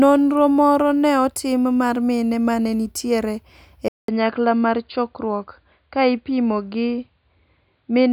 Nonro moro ne otim mar mine mane nitiere e kanyakla mar chokruok ka ipimo gi mine